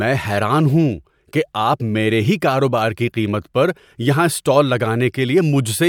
میں حیران ہوں کہ آپ میرے ہی کاروبار کی قیمت پر یہاں اسٹال لگانے کے لیے مجھ سے